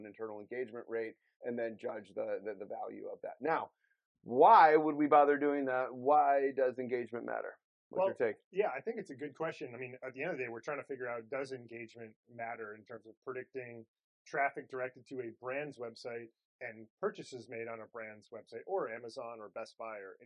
internal engagement rate, and then judge the, the, the value of that. Now, why would we bother doing that? Why does engagement matter? What's well, your take? Yeah, I think it's a good question. I mean, at the end of the day, we're trying to figure out does engagement matter in terms of predicting traffic directed to a brand's website and purchases made on a brand's website or Amazon or Best Buy or